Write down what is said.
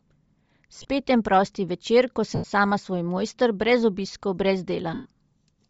Spet en prosti večer, ko sem sama svoj mojster, brez obiskov, brez dela.